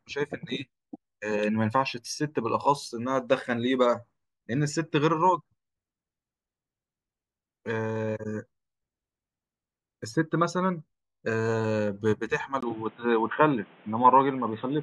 شايف إن إيه آه، إن ما ينفعش الست بالأخص إنها تدخن ليه بقى؟ لأن الست غير الراجل آه، الست مثلا آه، ب- بتحمل وت- وتخلف إنما الراجل ما بيخلفش